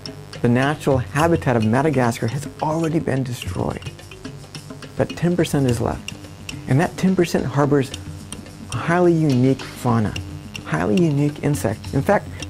the natural habitat of Madagascar has already been destroyed, but 10% is left. And that 10% harbors highly unique fauna, highly unique insects. In fact,